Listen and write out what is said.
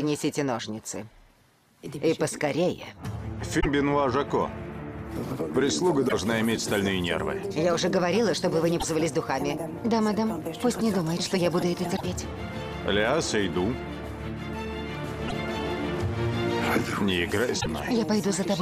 принесите ножницы. И поскорее. Фильм Бенуа Жако. Прислуга должна иметь стальные нервы. Я уже говорила, чтобы вы не пользовались духами. Да, мадам. Пусть не думает, что я буду это терпеть. Ля, иду. Не играй со мной. Я пойду за тобой,